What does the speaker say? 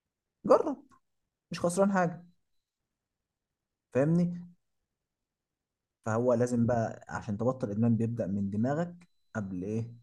جرب مش خسران حاجة فاهمني فهو لازم بقى عشان تبطل ادمان بيبدأ من دماغك قبل ايه